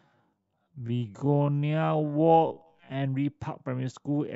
Begonia Walk Henry Park Primary School